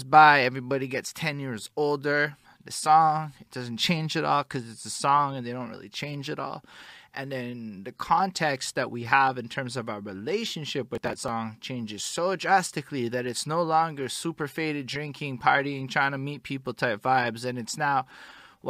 by, everybody gets 10 years older, the song. It doesn't change at all because it's a song and they don't really change at all. And then the context that we have in terms of our relationship with that song changes so drastically that it's no longer super faded drinking, partying, trying to meet people type vibes. And it's now